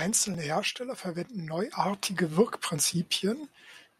Einzelne Hersteller verwenden neuartige Wirkprinzipien